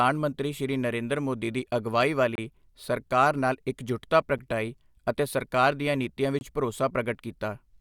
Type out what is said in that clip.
ਮੰਤਰੀ ਸ਼੍ਰੀ ਨਰਿੰਦਰ ਮੋਦੀ ਦੀ ਅਗਵਾਈ ਵਾਲੀ ਸਰਕਾਰ ਨਾਲ ਇੱਕਜੁੱਟਤਾ ਪ੍ਰਗਟਾਈ ਅਤੇ ਸਰਕਾਰ ਦੀਆਂ ਨੀਤੀਆਂ ਵਿੱਚ ਭਰੋਸਾ ਪ੍ਰਗਟ ਕੀਤਾ।